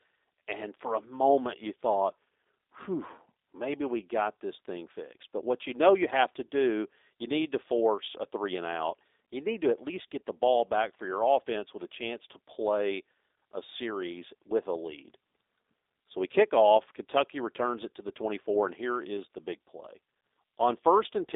And for a moment, you thought, whew, maybe we got this thing fixed. But what you know you have to do, you need to force a three and out you need to at least get the ball back for your offense with a chance to play a series with a lead. So we kick off. Kentucky returns it to the 24, and here is the big play. On first and